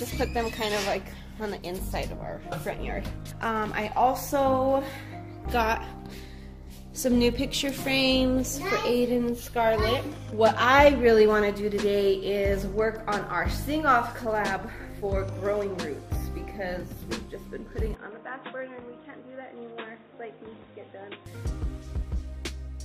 just put them kind of like on the inside of our front yard. Um, I also got some new picture frames for Aiden and Scarlett. What I really want to do today is work on our sing-off collab for Growing Roots because we've just been putting on the back burner and we can't do that anymore. It's like needs to get done.